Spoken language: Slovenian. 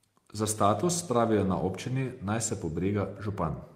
Za status, pravijo na občini, naj se pobriga župan.